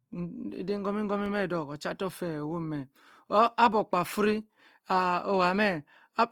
odey ngomi ngomi meh dh ochatok feer owo mphe agbokpa fri iwameh,